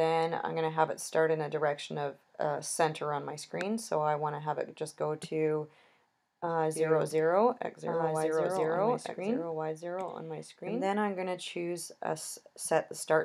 then I'm going to have it start in a direction of uh, center on my screen. So I want to have it just go to uh, 0, 0, x0, y0 on my screen. And then I'm going to choose a set the start